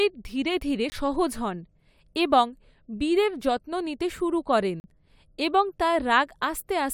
ধীরে ধীরে সহজ হন এবং বীরের যত্ন নিতে শুরু করেন এবং তার রাগ আস্তে